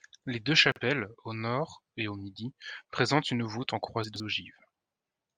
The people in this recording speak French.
Les deux chapelles, au nord et au midi, présentent une voûte en croisée d'ogive.